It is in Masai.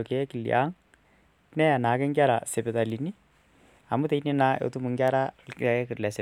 liang neya naake inkera sipitalini amu teine naa etum inkera ilkeek